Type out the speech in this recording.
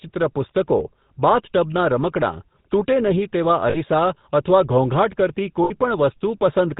સચિત્ર પુસ્તકો, બાથટબના રમકડાં, તૂટે નહીં તેવા અરિસા અથવા ઘોંઘાટ કરતી કોઈપણ વસ્તુ પસંદ